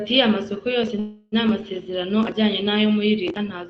ati “Amasoko yose n’amasezerano ajyanye nayo muri leta